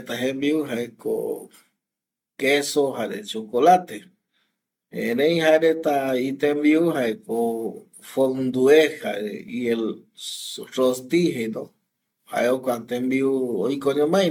jembiu jae kesu jare chokolate erei jaereta itembiu jaeko fondue y el rosti jeino jae jokua, jae jokua tembiu oiko ñomai